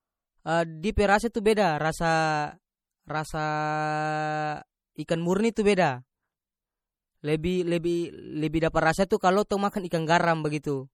dia pe rasa tu beda rasa- rasa ikan murni tu beda lebih- lebih dapa rasa tu kalo tong makan ikan garam bagitu